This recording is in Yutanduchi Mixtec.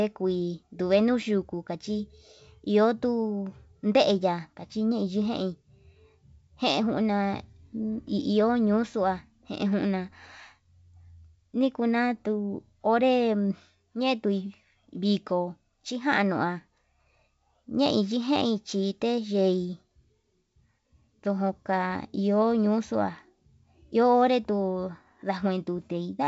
kuii nduve nuu yuku kachí iho duu ndeya kachi ñein yijein, jejuna ñe'e iho yuxua yenguna nijunatu onré ñetui viko chijanua ñei nijei xhite yei ndojoka iho ñuxua ñoo onré tuu, ndajuein ndute